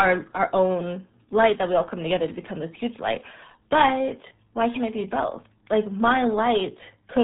our our own light that we all come together to become this huge light but why can't it be both like my light could